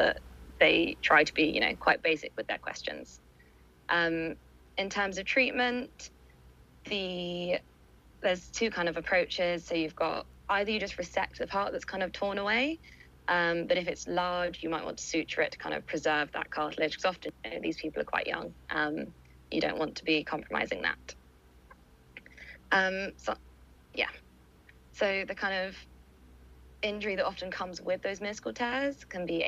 that they try to be, you know, quite basic with their questions. Um, in terms of treatment, the there's two kind of approaches. So you've got either you just resect the part that's kind of torn away, um, but if it's large, you might want to suture it to kind of preserve that cartilage because often you know, these people are quite young. Um, you don't want to be compromising that. Um, so, yeah. So the kind of injury that often comes with those meniscal tears can be